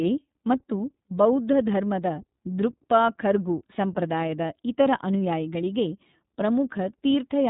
ಮತ್ತು ಬೌದ್ಧಧರ್ಮದ ದ್ರುಕ್ಪಾ ಖರ್ಗು ಸಂಪ್ರದಾಯದ ಇತರ ಅನುಯಾಯಿಗಳಿಗೆ ಪ್ರಮುಖ